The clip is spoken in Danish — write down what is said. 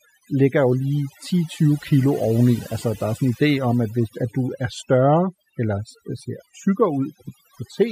ligger jo lige 10-20 kilo oveni. Altså, der er sådan en idé om, at hvis at du er større eller ser tykkere ud på, på tv,